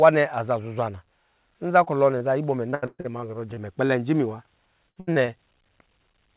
nwanɛ azaa zuzwaa na nza kulɔ nɛ anza yubɔ imɛ naa ritre muna ankpɛle mɛ ajimi wa nnɛ